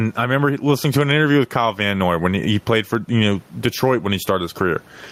I remember listening to an interview with Kyle Van Noy when he played for you know Detroit when he started his career.